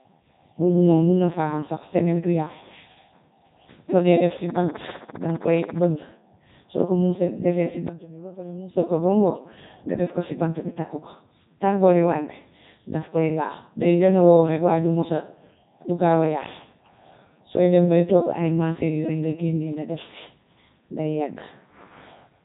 Boobu moom mun na faa ham sax semaine du yàqu. Boo ko dee def si bant daŋ koy bënn, soo ko muusal, defee si bant bi ba pare muusal ko bam wow nga def ko si bant bi takk ko. Tàngoori waan bi daf koy laal. Day gën a wow rekk waaye du mus a, du gaaw a yàqu. Sooy dem bay toggu ay maafeek yooyu nga génnee nga def si day yàgg.